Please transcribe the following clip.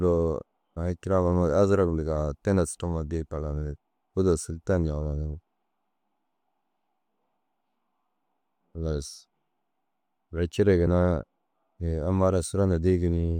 duro aŋ tira mamar azirag indiga aŋ te na suru ma diig haranirig. Fôdol sultan na haranirig. Halas te ru cire ginna amma ara sura hundaa diigi ni